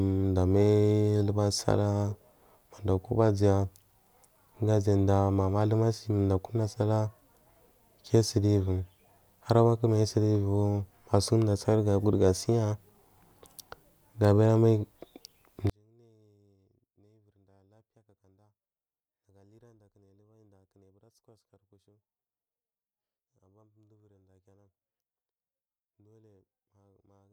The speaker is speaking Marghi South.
du a mai aruga sala du a guba a zeya du a ze diya ma mallum a se du a kurna sallah kiya sudu ivo har a banku maiya a sudu uvo ma sun da akri ga du akurja ziya ya bura mai juyi nai nayi uvar da lapiya thakada kuga clurada kuga alura da ga nai bura sukai kush kush abandu du ivir da kenan dule magu a